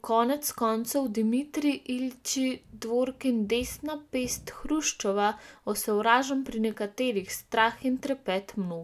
konec koncev Dimitrij Iljič Dvorkin, desna pest Hruščova, osovražen pri nekaterih, strah in trepet